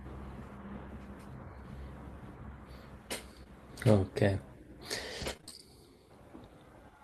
ok.